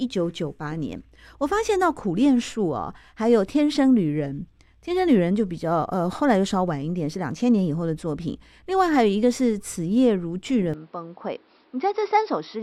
九九八年。我发现到《苦练术》哦，还有《天生旅人》。天真女人就比较呃，后来又稍晚一点，是两千年以后的作品。另外还有一个是《此夜如巨人崩溃》。你在这三首诗